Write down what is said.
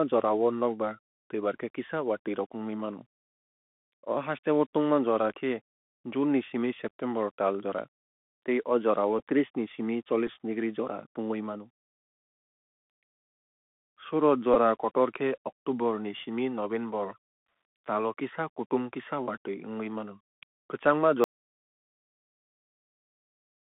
jorao nokbar twuibar khe kisa watui rok wngui mano. O haste o tungma jora khe june ni simi september tal jora tei o jorao treesh ni simi chollish degree jora tungwui mano. Shorod jora kotor khe october ni simi november tal o kisa kutung kisa watui wngui mano. Kwchangma jora